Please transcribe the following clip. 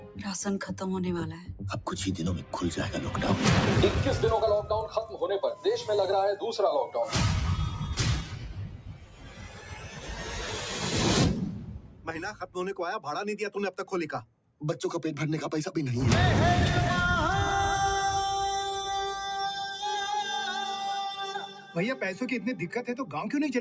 ration खत्म होने वाला है अब कुछ ही दिनों में खुल जाएगा लॉकडाउन 21 दिनों का लॉकडाउन खत्म होने पर देश में लग रहा है दूसरा लॉकडाउन महीना खत्म होने को आया भाड़ा नहीं दिया तूने अब तक खोली का बच्चों का पेट भरने का पैसा भी नहीं है भैया पैसों की इतनी दिक्कत है तो गाँव क्यों नहीं चले